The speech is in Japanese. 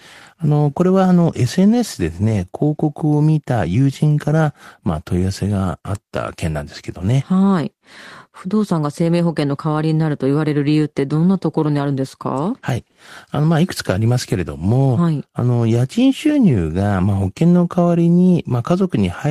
あの、これはあの、SNS でですね、広告を見た友人から、まあ、問い合わせがあった件なんですけどね。はい。不動産が生命保険の代わりになると言われる理由ってどんなところにあるんですかはい。あの、まあ、いくつかありますけれども、はい、あの、家賃収入が、まあ、保険の代わりに、まあ、家族に入